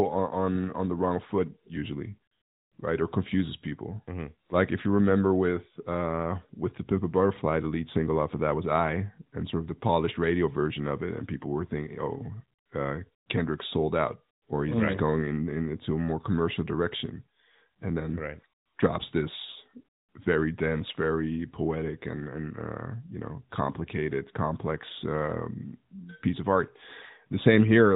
on, on on, the wrong foot usually, right? Or confuses people. Mm-hmm. Like if you remember with uh with the Pimp a Butterfly, the lead single off of that was "I," and sort of the polished radio version of it, and people were thinking, "Oh, uh, Kendrick sold out." Or he's right. just going in, in, into a more commercial direction, and then right. drops this very dense, very poetic, and and uh, you know complicated, complex um, piece of art the same here.